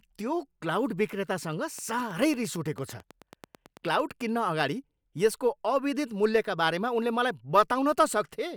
त्यो क्लाउड विक्रेतासँग साह्रै रिस उठेको छ। क्लाउड किन्न अगाडि यसको अविदित मूल्यका बारेमा उनले मलाई बताउन त सक्थे!